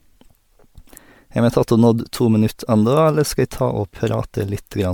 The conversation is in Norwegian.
Har vi tatt og nådd to minutter enda, eller skal jeg ta og prate lite grann